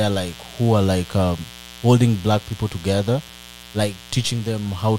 there like who are like um holding black people together, like teaching them how